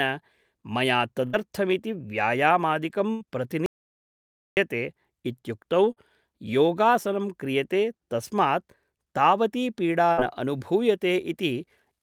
मया तदर्थमिति व्यायामादिकं प्रतिनित्यमपि क्रियते इत्युक्तौ योगासनं क्रियते तस्मात् तावती पीडा न अनुभूयते इति